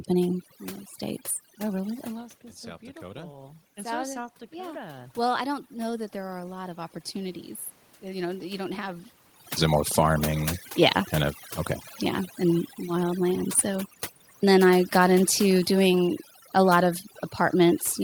happening in those states. Oh, really? Alaska so South beautiful. Dakota? And South, so South Dakota. Yeah. Well, I don't know that there are a lot of opportunities. Uh, you know, you don't have. Is it more farming? Yeah. Kind of. Okay. Yeah, and wild land. So and then I got into doing a lot of apartments, you